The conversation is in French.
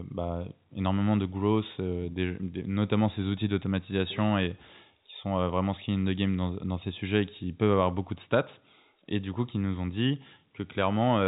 bah, énormément de growth, euh, notamment ces outils d'automatisation et qui sont vraiment skin in the game dans, ces sujets et qui peuvent avoir beaucoup de stats. Et du coup, qui nous ont dit que clairement,